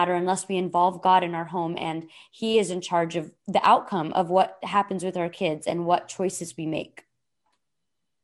matter unless we involve God in our home and He is in charge of the outcome of what happens with our kids and what choices we make.